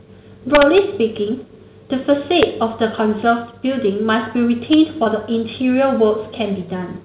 broadly speaking the facade of the conserved building must be retained while interior works can be done